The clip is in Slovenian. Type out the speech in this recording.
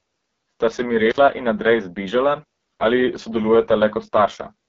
Sta se Mirela in Andrej zbližala ali sodelujeta le kot starša?